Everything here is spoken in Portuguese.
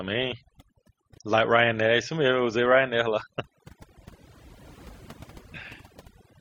também. Lá- Ryanair, isso mesmo, eu usei Ryanair lá.